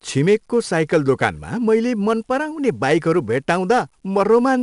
छिमेकको cycle दोकानमा मैले मन पराउने बाइकहरू भेट्टाउँदा म रोमाञ्चित